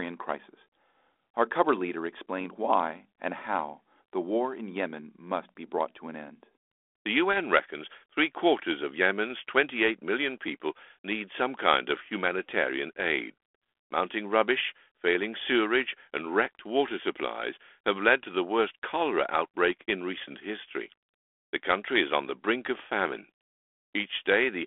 crisis. Our cover leader explained why and how the war in Yemen must be brought to an end. The UN reckons three quarters of Yemen's 28 million people need some kind of humanitarian aid mounting rubbish, failing sewerage, and wrecked water supplies have led to the worst cholera outbreak in recent history. The country is on the brink of famine. Each day, the